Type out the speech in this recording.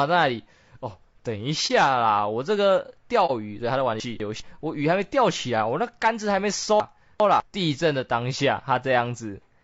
在那里，哦，等一下啦，我这个钓鱼，所以他在玩游戏，我鱼还没钓起来，我那杆子还没收啦。地震的当下，他这样子，